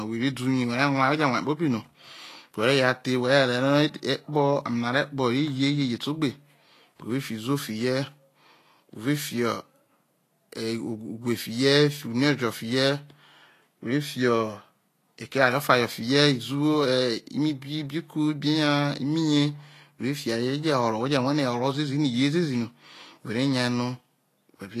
whe re du ri where nwa whe je nwa kpobi no whe re reha the whe be here no ekpo ame na re kpo ame na re kpo ije ye te ogbe whe ve fi iziwo fiye whe ve fio e ugwe fi ye fi unu ejo fiye who re fi okere eware ofa jo fiye iziwo e imibi ibiku i i eya imiye where fia eje horo no whe je rae no e horo no ino iye ziezi no where nya no whe ve